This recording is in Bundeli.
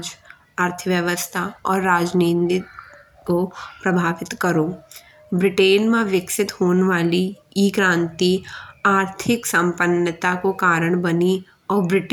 अर्थव्यवस्था और राजनीति को प्रभावित करो। ब्रिटेन मा विकसित होने बाली ई क्रांति आर्थिक संपन्नता को कारण बनी। और ब्रिटिश